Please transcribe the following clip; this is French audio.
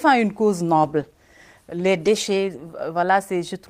une cause noble. Les déchets, voilà, je trouve